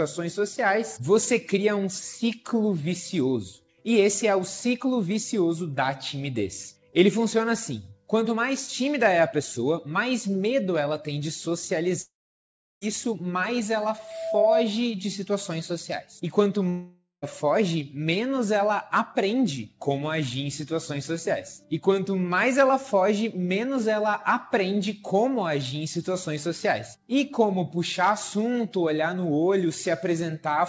situações sociais, você cria um ciclo vicioso. E esse é o ciclo vicioso da timidez. Ele funciona assim: Quanto mais tímida é a pessoa, mais medo ela tem de socializar isso, mais ela foge de situações sociais. E quanto foge, menos ela aprende como agir em situações sociais. E quanto mais ela foge, menos ela aprende como agir em situações sociais. E como puxar assunto, olhar no olho, se apresentar,